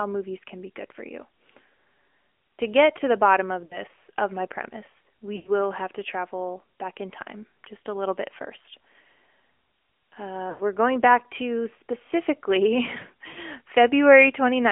movies can be good for you. To get to the bottom of this, of my premise, we will have to travel back in time just a little bit first. Uh, we're going back to specifically February 29th,